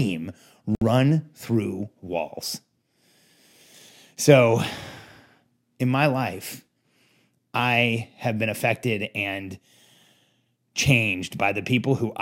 team run through walls. So in my life, I have been affected and changed by the people who